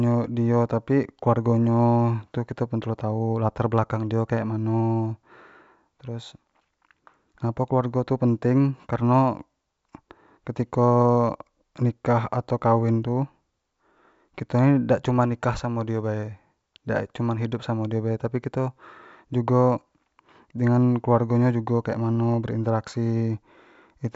hanyo dio tapi kelaurgo nyo itu pkito pelu tau latar belakang dio tu kayak gimano, terus ngapo keluargo tu penting kareno ketiko nikah atau kawin tu, kito ni dak cuman nikah samo dio bae, dak cuman hidup samo dio bae, tapi kito jugo dengan keluarrgo nyo jugo kek mano kito berinteraksi. itu